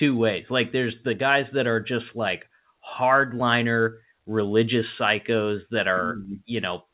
two ways. Like there's the guys that are just like hardliner religious psychos that are mm-hmm. you know